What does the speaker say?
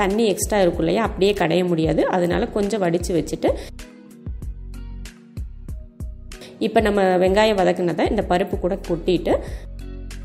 தண்ணி எக்ஸ்ட்ரா இருக்கும் இல்லையா அப்படியே கடைய முடியாது அதனால கொஞ்சம் வடித்து வச்சுட்டு இப்போ நம்ம வெங்காயம் வதக்குனதை இந்த பருப்பு கூட கொட்டிட்டு